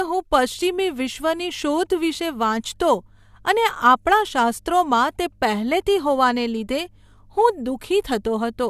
હું પશ્ચિમી વિશ્વની "શોધ" વિશે વાંચતો અને આપણા શાસ્ત્રોમાં તે પહેલેથી હોવાને લીધે હું દુઃખી થતો હતો.